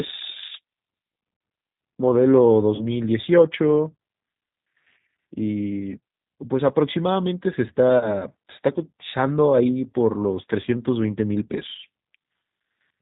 es modelo 2018 y pues aproximadamente se está, se está cotizando ahí por los trescientos veinte mil pesos.